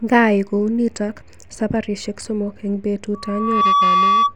Ngaai kounitok sabarishek somok eng betut anyoru kamung.